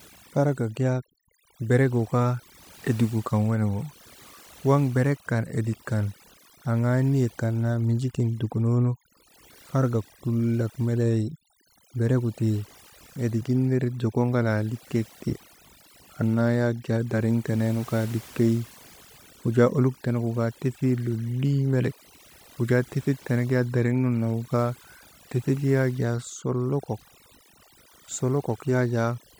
Fargak yaak beregu kaa edigu kan wenegu, waŋ berek kan, edik kan aŋaa niyek kan naa miji kin dukunoonu fargak kullak melee wi. Beregu tii edigin ner joko ŋalaa likek ti, annaa yak jaa darin teneenu kaa likey, wujaa oluk tenegu kaa tifii lolii melek, wujaa tifik tenek darin nagu kaa tifik sollokok, solokok yaa jaa